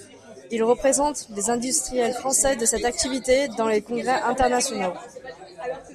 Il représente les industriels français de cette activité dans les congrès internationaux.